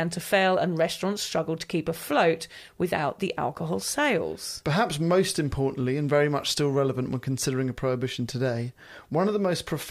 to fail, and restaurants struggled to keep afloat without the alcohol sales. Perhaps most importantly, and very much still relevant when considering a prohibition today, one of the most